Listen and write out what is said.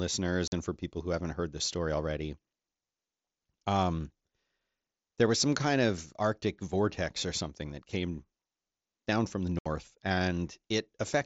listeners and for people who haven't heard this story already, um, there was some kind of Arctic vortex or something that came down from the north and it affected